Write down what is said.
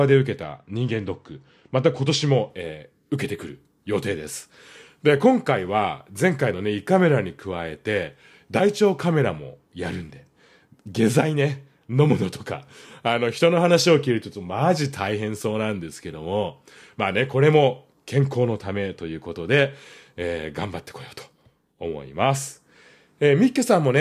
で受けた人間ドック、また今年も、え受けてくる予定です。で、今回は前回のね、胃カメラに加えて、大腸カメラもやるんで、下剤ね、飲むのとか、あの、人の話を聞いるとマジ大変そうなんですけども、まあね、これも健康のためということで、えー、頑張ってこようと思います。えー、ミッケさんも